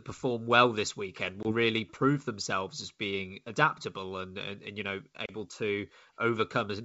perform well this weekend will really prove themselves as being adaptable and, and, and you know able to overcome